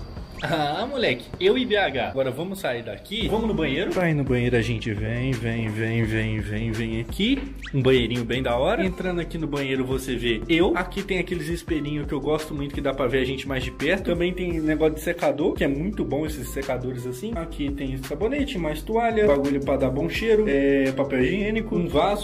Ah, moleque, eu e BH. Agora vamos sair daqui. Vamos no banheiro? Vai no banheiro, a gente vem, vem, vem, vem, vem, vem aqui. Um banheirinho bem da hora. Entrando aqui no banheiro, você vê eu. Aqui tem aqueles espelhinhos que eu gosto muito, que dá pra ver a gente mais de perto. Também tem negócio de secador, que é muito bom esses secadores assim. Aqui tem sabonete, mais toalha, bagulho pra dar bom cheiro, é, papel higiênico, um vaso.